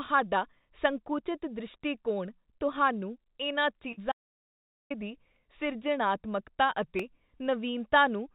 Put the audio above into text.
ਤੁਹਾਡਾ ਸੰਕੁਚਿਤ ਦ੍ਰਿਸ਼ਟੀਕੋਣ ਤੁਹਾਨੂੰ ਇਨ੍ਹਾਂ ਚੀਜ਼ਾਂ ਦੀ ਸਿਰਜਣਾਤਮਕਤਾ ਅਤੇ ਨਵੀਨਤਾ ਨੂੰ